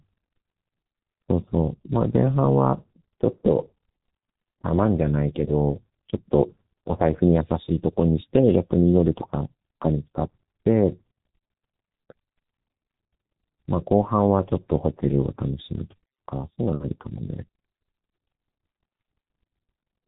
そうそう。まあ、前半は、ちょっと、たまんじゃないけど、ちょっと、お財布に優しいとこにして、逆に夜とかお金使って、まあ、後半はちょっとホテルを楽しむとか、そういうのはありかもね。